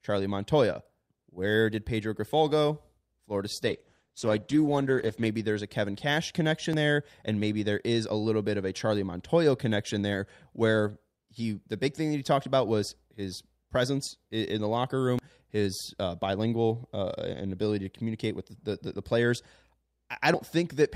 Charlie Montoyo. Where did Pedro Grifol go? Florida State. So I do wonder if maybe there's a Kevin Cash connection there, and maybe there is a little bit of a Charlie Montoyo connection there, where he the big thing that he talked about was his presence in the locker room, his uh, bilingual uh, and ability to communicate with the, the, the players. I don't think that